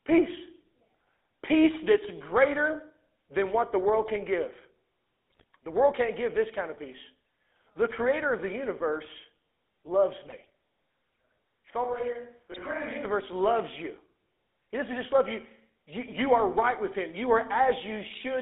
Peace peace that's greater than what the world can give. The world can't give this kind of peace. The creator of the universe loves me. You follow me here? The creator of the universe loves you. He doesn't just love you, you, you are right with him. You are as you should